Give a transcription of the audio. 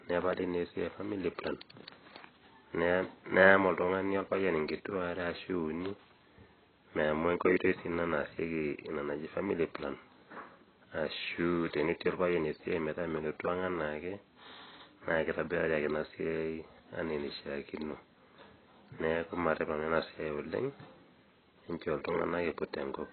nepali neesiai e  family plan neam oltung'ani olpayian nkituaa are ashu uni amu enkoitoi sii ina naasieki ina naji family plan ashu tenetii olpayian esiai metaa melotu ang' anaake naakeitobirari ake inasiai anaa eneishaakino neaku marrep nanu ena siai oleng' inchoo iltung'ana eiput